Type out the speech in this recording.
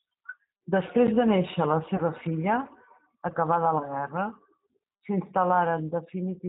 Després de néixer la seva filla, acabada guerra, s'instal·laren